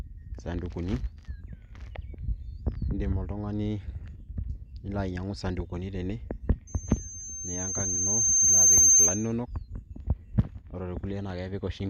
isadukuni, iidim oltung'ani nilo ainyang'u isadukuni tene, niya enkang' nilo apik inkilani nonok. Ore ilkulie na kepik oshi